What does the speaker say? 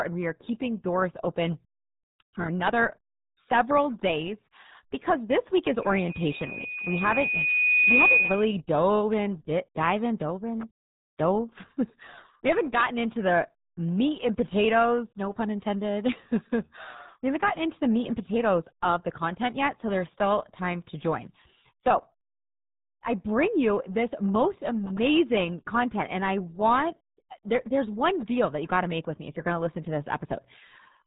and we are keeping doors open for another several days because this week is orientation week. We haven't we haven't really dove in, di- dive in, dove in, dove. we haven't gotten into the meat and potatoes, no pun intended. we haven't gotten into the meat and potatoes of the content yet, so there's still time to join. So I bring you this most amazing content and I want there there's one deal that you got to make with me if you're going to listen to this episode.